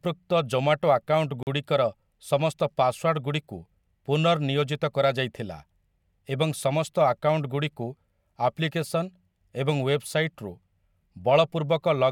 ସମ୍ପୃକ୍ତ ଜୋମାଟୋ ଆକାଉଣ୍ଟଗୁଡ଼ିକର ସମସ୍ତ ପାସୱାର୍ଡ଼୍‌ଗୁଡ଼ିକୁ ପୁନର୍ନିୟୋଜିତ କରାଯାଇଥିଲା, ଏବଂ ସମସ୍ତ ଆକାଉଣ୍ଟଗୁଡ଼ିକୁ ଆପ୍ଲିକେସନ୍‌ ଏବଂ ୱେବ୍‍ସାଇଟ୍ ରୁ ବଳପୂର୍ବକ ଲଗ୍